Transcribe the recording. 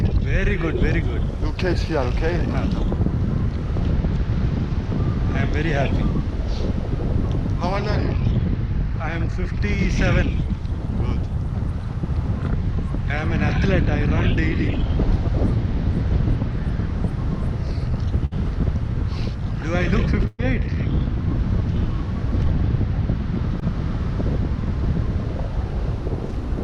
you are okay? I am very happy. How old are you? I am 57. Good. I am an athlete. I run daily. Do I look 58?